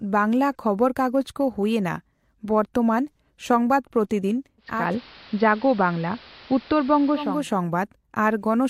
ᱵᱟᱱᱜᱞᱟ ᱠᱷᱚᱵᱚᱨ ᱠᱟᱜᱚᱡᱽ ᱠᱚ ᱦᱩᱭ ᱮᱱᱟ ᱵᱚᱨᱛᱚᱢᱟᱱ, ᱥᱚᱝᱵᱟᱫ ᱯᱨᱚᱛᱤᱫᱤᱱ, ᱟᱡᱠᱟᱞ, ᱡᱟᱜᱚ ᱵᱟᱝᱜᱞᱟ, ᱩᱛᱛᱚᱨᱵᱚᱸᱜᱟ ᱥᱚᱸᱵᱟᱫ ᱟᱨ